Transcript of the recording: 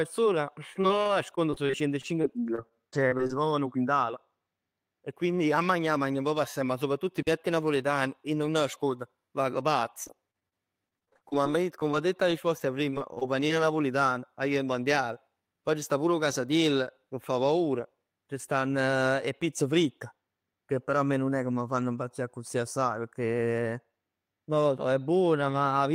persona, non lo nascondo, so 'e cientcinc chil, ceh pes proprj 'nu quintal. E quindi 'a magnà magn proprj assaj, ma soprattutto i piatti napoletani, ij nun nascond, vag pazz. Comm amma ditt, comm vi ho detto 'a rispost 'e prima, o' panin napulitan guagliò è mondial. Poj c' sta pur 'o casatiell ch' fa paur, c' stann 'e pizze fritt, che però a me nun è ca m' fann impazzì accussì assaj, pecchè non lo so è buona, ma la